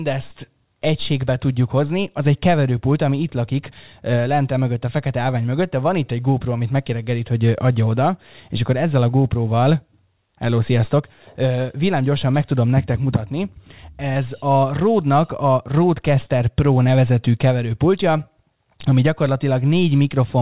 mindezt egységbe tudjuk hozni, az egy keverőpult, ami itt lakik, lente mögött, a fekete ávány mögött, de van itt egy GoPro, amit Gerit, hogy adja oda, és akkor ezzel a GoPro-val Hello, sziasztok! Villám gyorsan meg tudom nektek mutatni. Ez a Rode-nak a Rodecaster Pro nevezetű keverőpultja ami gyakorlatilag négy mikrofon